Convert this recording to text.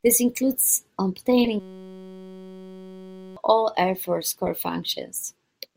This includes obtaining for all Air Force core functions.